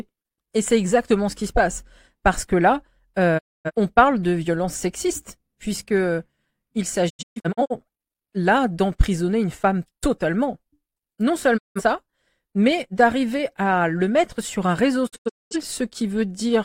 Et c'est exactement ce qui se passe. Parce que là, euh, on parle de violence sexiste, puisque il s'agit vraiment là d'emprisonner une femme totalement. Non seulement ça, mais d'arriver à le mettre sur un réseau social, ce qui veut dire